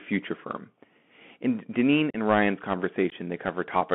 Future Firm. In Deneen and Ryan's conversation, they cover topics